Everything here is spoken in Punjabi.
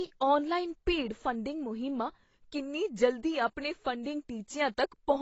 ਕੀ ਔਨਲਾਈਨ ਭੀੜ ਫੰਡਿੰਗ ਮੁਹਿੰਮਾਂ ਕਿੰਨੀ ਜਲਦੀ ਆਪਣੇ ਫੰਡਿੰਗ ਟੀਚਿਆਂ ਤੱਕ ਪਹੁੰਚ